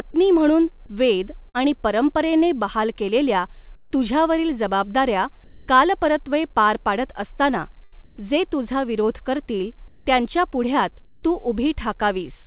पत्नी म्हणून वेद आणि परंपरेने बहाल केलेल्या तुझ्यावरील जबाबदाऱ्या कालपरत्वे पार पाडत असताना, जे तुझा विरोध करतील त्यांच्या पुढ्यात तू उभी ठाकावीस.